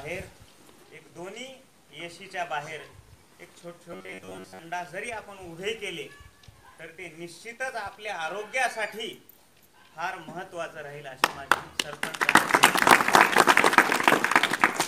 बाहेर एक दोन्ही येशीच्या बाहेर एक छोट छोटे दोन संडा जरी आपण उभे केले तर ते निश्चितच आपल्या आरोग्यासाठी फार महत्त्वाचं राहील अशी माझी सरपंच